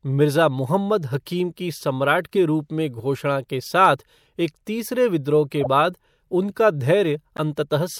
मिर्ज़ा मुहम्मद हकीम की सम्राट के रूप में घोषणा के साथ एक तीसरे विद्रोह के बाद, उनका धैर्य अंततः